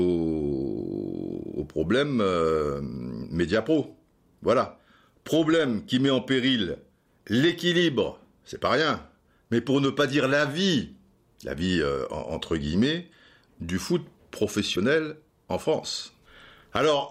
au, au problème euh, Mediapro. Voilà. Problème qui met en péril l'équilibre, c'est pas rien, mais pour ne pas dire la vie, la vie euh, entre guillemets, du foot professionnel en France. Alors,